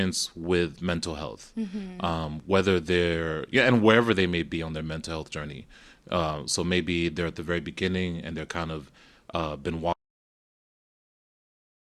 with mental health, mm-hmm. um, whether they're yeah, and wherever they may be on their mental health journey. Uh, so maybe they're at the very beginning and they're kind of uh, been waffling